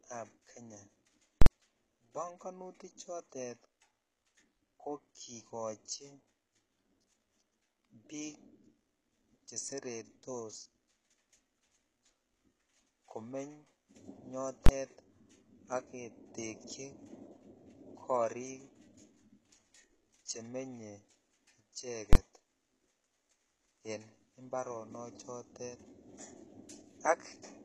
Kenya. Panganutichotet ko kikochi biik cheseretos komeny yotet ak ketekyi korik chemenye icheget en imbarono chotet ak